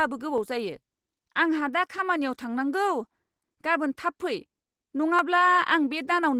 गोबाव जायो? आंहा दा खामानियाव थांनांगौ! गाबोन थाब फै, नङाब्ला आं बे दानाव